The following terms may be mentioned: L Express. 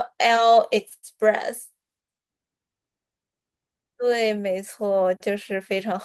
L Express，对，没错，就是非常